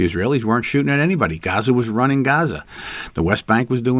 The Israelis weren't shooting at anybody. Gaza was running Gaza. The West Bank was doing